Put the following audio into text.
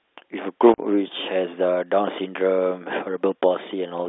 with a group which has the down syndrome cerebral palsy and all